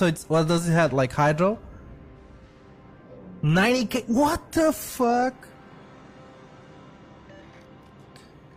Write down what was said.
it's what does it have? Like Hydro? 90k? What the fuck?